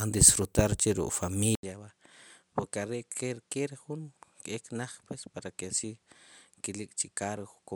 disfrutar chi' ruk' familia va, porque are' quiere jun keek naj pues, para que así kelik k'chi caro ju